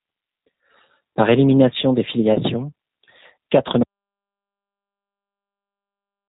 Par élimination des filiations, quatre